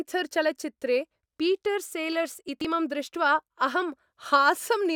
Panther चलच्चित्रे Peter Sellers इतीमं दृष्ट्वा अहं हासं